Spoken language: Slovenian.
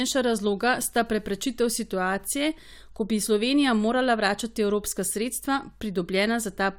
razloga sta preprečitev situacije, ko bi Slovenija morala vračati evropska sredstva, pridobljena za ta